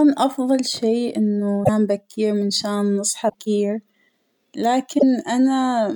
افضل شى أنه ننام بكير منشان نصحى بكير، لكن أنا